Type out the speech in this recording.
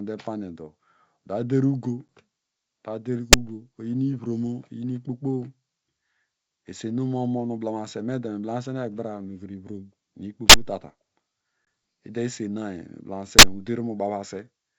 panido uda derugo udadergo oyinvromo oyin ikpokpo esenumonmon ublemasen mendo miblemansen egbr nivrom nu ikpotata ude isenanyon miblamesen udermubavase